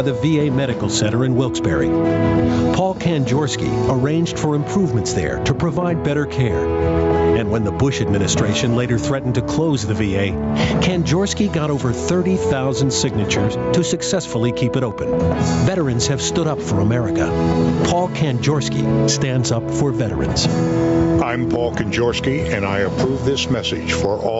the VA Medical Center in Wilkes-Barre. Paul Kanjorski arranged for improvements there to provide better care. And when the Bush administration later threatened to close the VA, Kanjorski got over 30,000 signatures to successfully keep it open. Veterans have stood up for America. Paul Kanjorski stands up for veterans. I'm Paul Kanjorski, and I approve this message for all